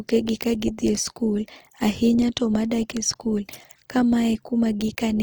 gi ka gi dhie skul ahinya to ma dak e skul.ka ma e kuma gi kano